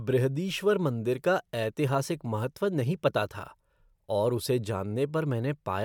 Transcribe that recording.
बृहदीश्वर मंदिर का ऐतिहासिक महत्व नहीं पता था और उसे जानने पर मैंने पाया